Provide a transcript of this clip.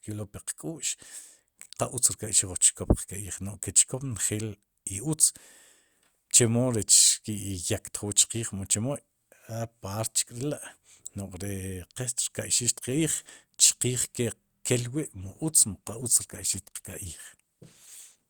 klow puq ku'x qa utz rka'xik wu chkop qka'yij no'ke chkop njeel iutz chemo ri xki'yactjook chqiij, mu chemo paart chke'la' no'j ri que qach xtiqka'yij chqiij kel ei'mu utz mu qa utz rka'ixik xtiq ka'yij.